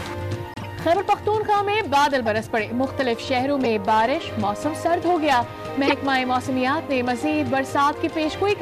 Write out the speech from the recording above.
खैबर पख्तूनखा में बादल बरस पड़े मुख्तलिफ शहरों में बारिश मौसम सर्द हो गया महकमा मौसमियात ने मजीद बरसात की पेशगोई